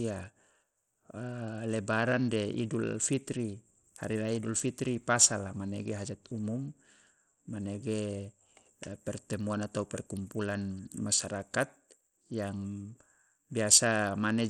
kia lebaran de idul fitri, hari raya idul fitri pasala manege hajat umum manege pertemuan atau perkumpulan masyarakat yang biasa mane